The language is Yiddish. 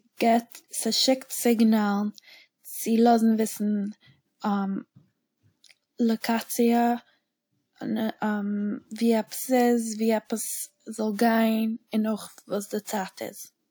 ס'געבט- ס'שיקט סיגנאלן צו לאזן וויסן לאקאציע און ווי עפעס איז איז ווי עפעס זאל גיין און אויך וואס די צייט איז.